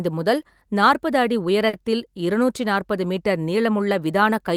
முதல் நாற்பது அடி உயரத்தில் இரநூற்றி நாற்பது மீட்டர் நீளமுள்ள விதான